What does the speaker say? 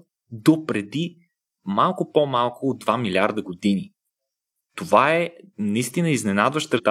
до преди малко по-малко от 2 милиарда години. Това е наистина изненадващ резултат,